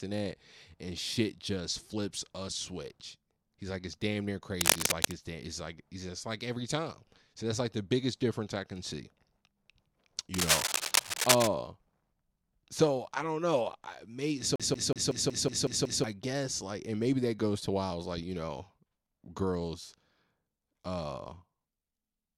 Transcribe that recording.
and that, and shit just flips a switch. He's like, it's damn near crazy. It's like it's da- it's like it's just like every time. So that's like the biggest difference I can see. You know, uh, so I don't know. I made so I guess like, and maybe that goes to why I was like, you know, girls, uh,